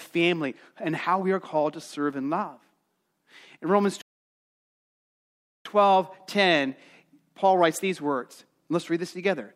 family and how we are called to serve and love. In Romans 12, 10, Paul writes these words. Let's read this together.